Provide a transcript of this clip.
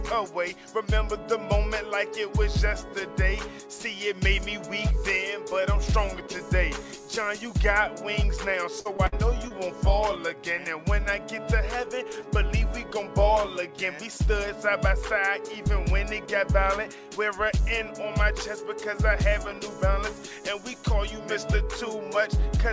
away. Remember the moment like it was yesterday. See, it made me weak then, but I'm stronger today. John, you got wings now, so I know you won't fall again. And when I get to heaven, believe we gon' ball again. We stood side by side, even when it got violent. Wear an N on my chest because I have a new balance. And we call you Mr. Too Much, cause